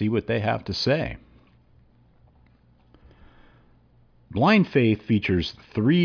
what they have to say. Blind Faith features three